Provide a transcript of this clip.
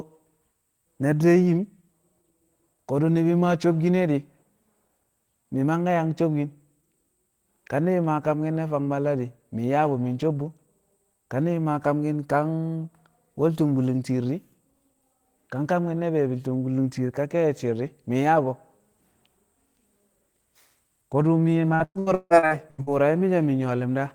na di̱re̱ yim ko̱du̱ ni̱bi̱ maa sobkin ne̱ di̱ mi̱ mangke̱ yang sobkin ka ni̱bi̱ maa kamki̱n ne̱ fang balla di̱ mi̱ yaa bu̱ mi̱ sob bu̱ ka ni̱bi̱ maa kamki̱n ka we̱l tu̱mbu̱lu̱ng tir di̱ ka kamki̱n ne̱ be̱e̱bi̱l tu̱mbu̱lu̱ng tir ka ke̱e̱shi̱ shi̱i̱r di̱ mi̱ yaa bu̱ ko̱du̱ me̱ mi̱ maa tu̱u̱ ko̱ro̱ kar re̱ mi̱ ku̱u̱ra shi̱ mi̱ so̱ mi̱ nyu̱wo̱ li̱mda